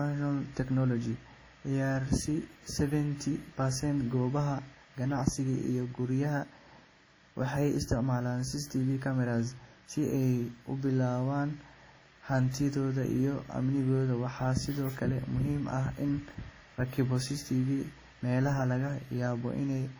infrared technology. Qiyaastii seventy percent goobaha ganacsiga iyo guryaha waxay isticmaalaan CCTV cameras si ay u ilaaliyaan hantidooda iyo amnigooda. Waxaa sidoo kale muhiim ah in la rakibo CCTV meelaha laga yaabo inay